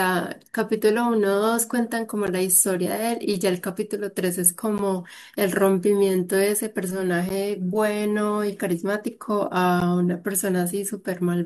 sea, capítulo uno, 2 cuentan como la historia de él y ya el capítulo 3 es como el rompimiento de ese personaje bueno y carismático a una persona así súper